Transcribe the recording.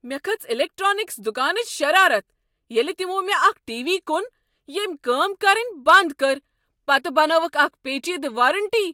مےٚ کھژ الیکٹرانکس دکانٕچ شرارت ییٚلہ تمو مےٚ اکھ ٹی وی کوٚن ییٚمۍ کٲم کرنۍ بنٛد کٔر تہٕ پتہٕ بنٲوکھ اکہ پیچیدٕ وارنٹی